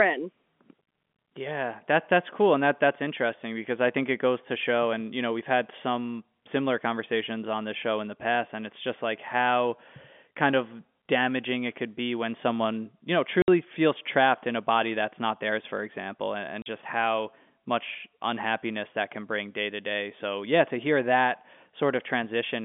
friend yeah that that's cool and that that's interesting because i think it goes to show and you know we've had some similar conversations on the show in the past and it's just like how kind of damaging it could be when someone you know truly feels trapped in a body that's not theirs for example and, and just how much unhappiness that can bring day to day. So yeah, to hear that sort of transition